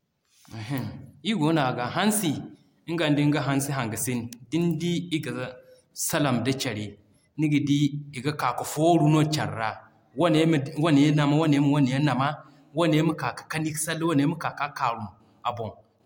ii goono aga, Hansi nga dinga hansi hanga sin din d'i iga salaŋ da care niga di iga kaa ga fooru no care ra wane ma wane nama wane ma wane yaŋ nama, wane ma k'a ka kani ka salle wane ma k'a ka kaarum a boŋ.